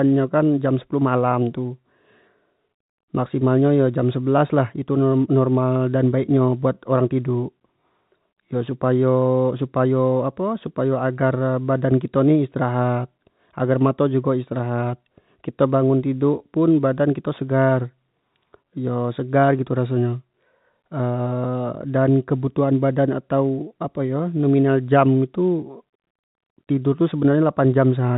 nyo jam sepuluh malam tu, maksimal nyo yo jam sebelas lah itu normal dan baik nnyo untuk orang tiduk yo supayo- supayo apo supayo agar badan kito ni, istirahat, agar mato jugo istirahat kito bangun tiduk pun badan kito ni segar, yo segar gitu raso nyo dan kebutuhan badan atau apo yo nominal jam itu tidur tu sebenar nyo delapan jam sehari